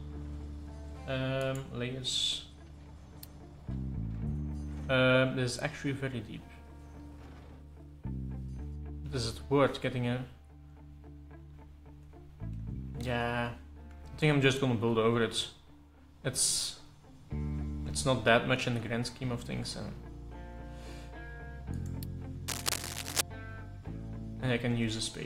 Um, layers... Um, this is actually very deep. But is it worth getting a... Yeah... I think I'm just gonna build over it. It's... It's not that much in the grand scheme of things. And, and I can use the